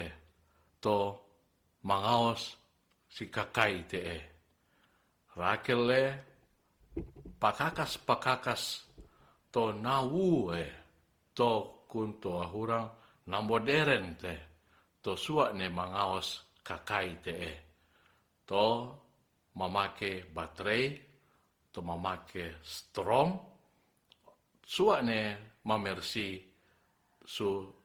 to mangaos sikakai 'te'e rakel le pakakas-pakakas tonawu e to kun toa hurang na moderen te to sua'ne mangaos kakai te'e to mamake batrei to mamake stoeom sua'ne mamersih su